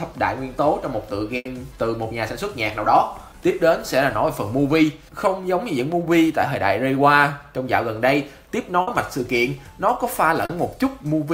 thập đại nguyên tố trong một tựa game từ một nhà sản xuất nhạc nào đó Tiếp đến sẽ là nói về phần movie, không giống như những movie tại thời đại qua trong dạo gần đây, tiếp nối mạch sự kiện, nó có pha lẫn một chút movie